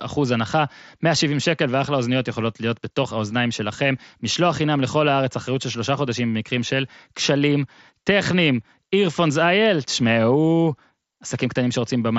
אחוז הנחה, 170 שקל ואחלה אוזניות יכולות להיות בתוך האוזניים שלכם. משלוח חינם לכל הארץ, אחריות של שלושה חודשים במקרים של כשלים טכניים. אירפונס אייל, תשמעו. עסקים קטנים שרוצים במה